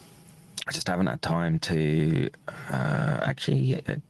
I just haven't had time to. Uh, actually, a